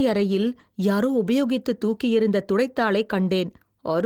அறையில் யாரோ உபயோகித்துத் தூக்கியெறிந்த துடைத்தாளைக் கண்டேன்.